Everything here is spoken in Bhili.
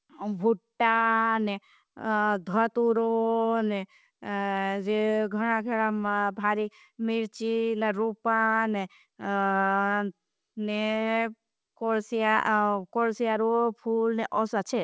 भूट्टा, ने। ध्वातूरो ने तुलसी फिर चे केक्टोस जे घणा घणा मा भारी मिर्ची ने। रूपा, ने कोर्सिया, कोर्सियारो, फूर, ने ओसा चे।